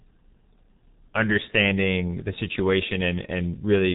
understanding the situation and and really